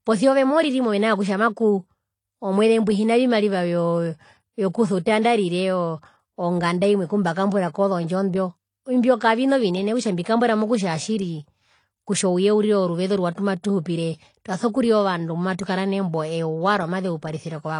posia ove moriri movina vyokutja makuu omweze mbwi hina vimariva vyoo vyoo kusuta nandarire oo onganda imwe kumbakambura kozondjo mbo, imbyo kavina ovinene okutja mbikambura mokutja tjiri kutja ouye urire oruveze oruwa pumatuhupire twaso kurira ovandu mbumbatukara nembo ewa romazeuparisiro